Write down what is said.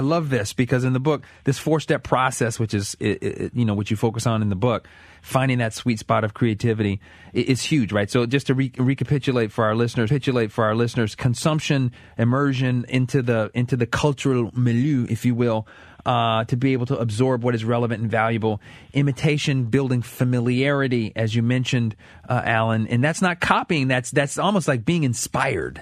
love this because in the book, this four step process, which is it, it, you know what you focus on in the book, finding that sweet spot of creativity is huge, right? So just to re- recapitulate for our listeners, consumption, immersion into the into the cultural milieu, if you will, uh, to be able to absorb what is relevant and valuable. Imitation, building familiarity, as you mentioned, uh, Allen, and that's not copying. That's that's almost like being inspired